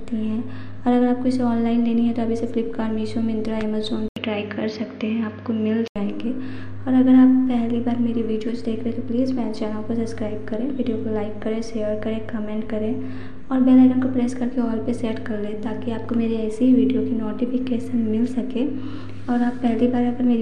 हैं और अगर आपको इसे ऑनलाइन लेनी है तो आप इसे फ्लिपकार्ट मीशो मिंत्रा अमेज़ोन पे ट्राई कर सकते हैं आपको मिल जाएंगे और अगर आप पहली बार मेरी वीडियोस देख रहे हैं तो प्लीज़ मेरे चैनल को सब्सक्राइब करें वीडियो को लाइक करें शेयर करें कमेंट करें और बेल आइकन को प्रेस करके ऑल पे सेट कर लें ताकि आपको मेरी ऐसी ही वीडियो की नोटिफिकेशन मिल सके और आप पहली बार अगर मेरी